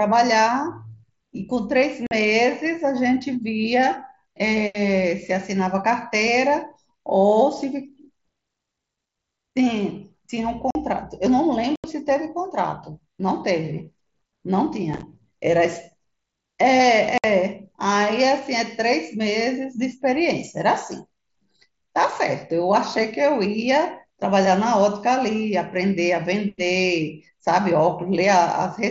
trabalhar e com três meses a gente via eh, se assinava carteira ou se tem- tinha um contrato. Eu não lembro se teve contrato. Não teve, não tinha. Era es- é, é. Aí assim é três meses de experiência. Era assim. Tá certo. Eu achei que eu ia trabalhar na ótica ali, aprender a vender, sabe, óculos, ler a- as